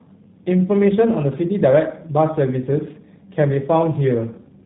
information on the City Direct bus services can be found here